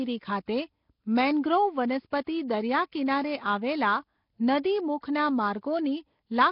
ખાતે, મેન્ગ્રોવ વનસ્પતિ દરિયાકિનારે આવેલા નદીમુખના માર્ગોની